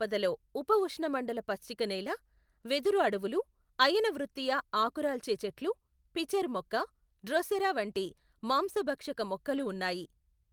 ఉప ఉష్ణమండల పచ్చిక నేల, వెదురు అడవులు, అయనవృత్తీయ ఆకురాల్చే చెట్లు, పిచర్ మొక్క, డ్రోసెరా వంటి మాంసభక్షక మొక్కలు ఉన్నాయి.